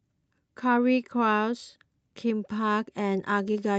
Currywurst Kimbap and Agedashi